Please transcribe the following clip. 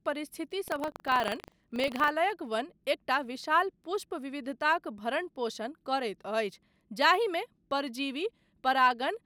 परिस्थितिसभक कारण मेघालयक वन एकटा विशाल पुष्प विविधताक भरण पोषण करैत अछि जाहिमे परजीवी, परागण,